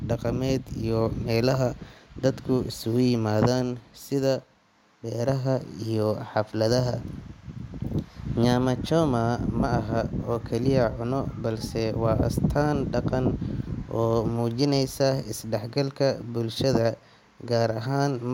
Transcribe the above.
dhaqameed iyo meelaha dadku isugu yimaadaan sida beeraha iyo xafladaha. Nyama choma ma aha oo kaliya cunno, balse waa astaan dhaqan oo muujinaysa isdhexgalka bulshada, gaar ahaan